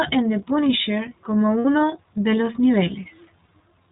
en The Punisher como uno de los niveles.